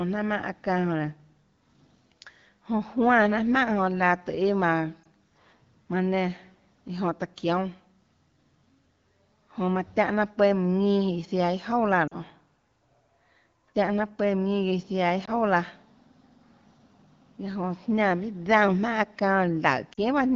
jnanà jmaùnhà aâ çanâ jonã nénå jonã juánã jnanà jmaùnhà jonã laå tøhê iâ mánå manã nenã iã jonã taã çioúnâ jonã manã tiánhã jnanà pueâ minã ñinâ iã ziaã iâ jouà laã nionê tiánhã jnanà pueâ minã ñinâ iã ziaã iâ jouà laãguiaâ jonã jniánã minhà daúnã jmaùnhà aâ çanâ jonã laùhå çinhà bahâ